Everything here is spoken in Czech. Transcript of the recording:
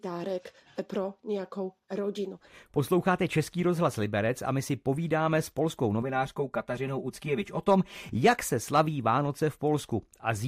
dárek pro nějakou rodinu. Posloucháte Český rozhlas Liberec a my si povídáme s polskou novinářkou Katařinou Uckievič o tom, jak se slaví Vánoce v Polsku. A